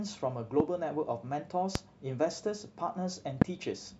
from a global network of mentors investors partners and teachers